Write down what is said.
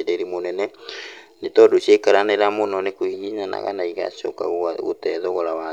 mũnene nĩtondũ ciaikaranĩra mũno nĩ kũhihinyana ihihinyananaga na igacoka gũg, gũte thogora